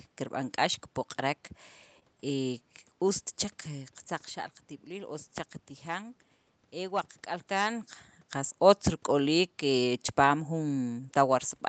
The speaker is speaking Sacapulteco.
kib'an k'ax, kipoq'rek, he ust chek qatzaq chixa'l qatib'iliil, ust chek qatijan, e wa qak'al kaan, qas otz rik'oliik chipaam jun tawarsib'al